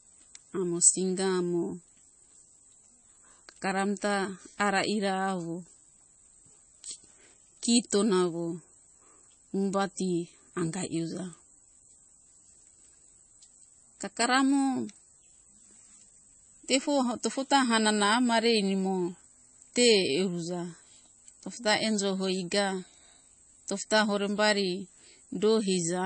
Amo singa amo kakara amta ara ira awo kito nawo umbati anga iuja kakara mo tefo tofota hanana amarai nimo te heruja tofota enjo hoiga tofota orumbari do eiza